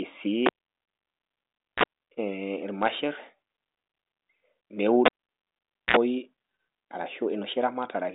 sii irmasher , neudi tenemwoi ashu enoshi ramatare